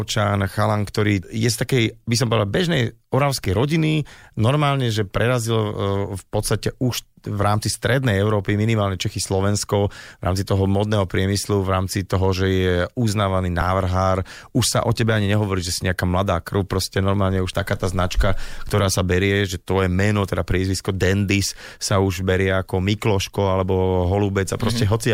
Oravčan, chalan, ktorý je z takej, by som povedal, bežnej oravskej rodiny, normálne, že prerazil uh, v podstate už v rámci strednej Európy, minimálne Čechy, Slovensko, v rámci toho modného priemyslu, v rámci toho, že je uznávaný návrhár, už sa o tebe ani nehovorí, že si nejaká mladá krv, proste normálne už taká tá značka, ktorá sa berie, že to je meno, teda priezvisko Dendis sa už berie ako Mikloško alebo Holubec a proste mm-hmm. hociaký